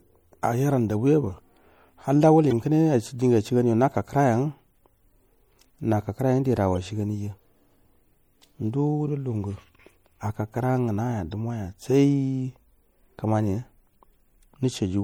a har an dabu y aba halla wulingu kin ash dingu ashigani jo naka kira ya ngu naka kra gangu di ada au ashi gauni ja ndu gu do lugun gu aka kra ngu nay a dumu waya sai kmania nusha ju